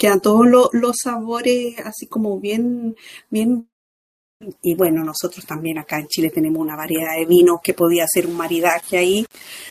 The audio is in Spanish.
Quedan todos lo- los sabores así como bien, bien y bueno, nosotros también acá en Chile tenemos una variedad de vinos que podía hacer un maridaje ahí. Pero